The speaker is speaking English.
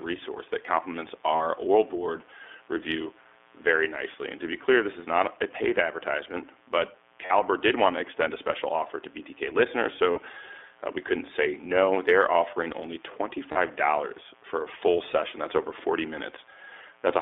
resource that complements our oral board review very nicely. And to be clear, this is not a paid advertisement, but Caliber did want to extend a special offer to BTK listeners. So uh, we couldn't say no. They're offering only $25 for a full session. That's over 40 minutes. That's